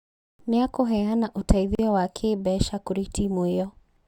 Nĩakũheana ũteithio wa kĩmbeca kũrĩ timu ĩyo